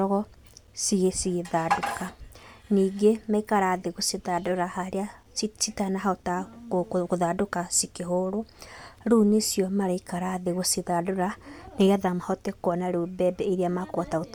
cigĩ cigĩthandũka. Ningĩ maikara thĩ gũcithandũra harĩa citanahota gũthandũka cikĩhũrwo. Rĩũ nicio maraikara thĩ gũcithandũra, nĩgetha mahote kuona rĩu mbembe iria makũhota